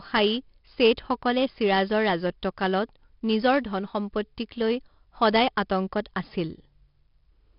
ব্যৱসায়ী শেঠসকলে ছিৰাজৰ ৰাজত্বকালত নিজৰ ধন সম্পত্তিক লৈ সদায় আতংকত আছিল।